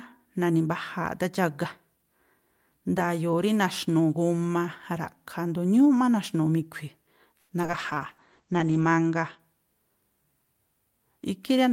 na̱ni̱mbaja̱a̱ aꞌdá dxága, nda̱yo̱o̱ rí na̱xnu̱u̱ guma, ra̱ꞌkha̱, a̱jndo̱ ñúúꞌ má na̱xnu̱u̱ mi̱khui̱, nagaja̱a̱, na̱ni̱mangaa̱, ikhí riándo̱